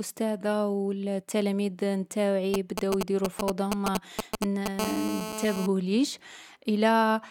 أستاذة و لا التلاميذ نتاوعي بداو يديرو فوضى، ما نتبهوليش،